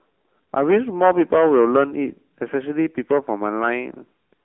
I wish more people will learn it especially people from my line